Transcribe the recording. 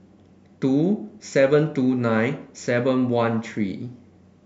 two seven two nine seven one three